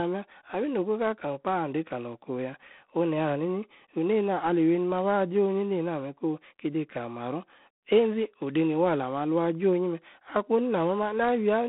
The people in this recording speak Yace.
abi-no-go-go- ah-kam-kpah ah-dei kalor-kofu-yah, onu-nia-hanini, onei-na ali-iwieinim abah-jo-onyi neina-meh-kooh, ki-dei kali-maror einzi, odeini-walla ameh-alua-jo-onyi meh, akun-nina-mah-mah,